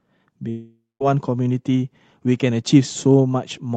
one community we can achieve so much